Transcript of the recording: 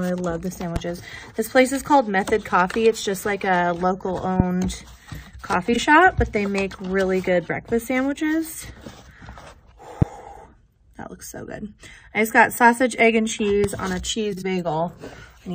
I love the sandwiches. This place is called Method Coffee. It's just like a local owned coffee shop, but they make really good breakfast sandwiches. That looks so good. I just got sausage, egg, and cheese on a cheese bagel. I need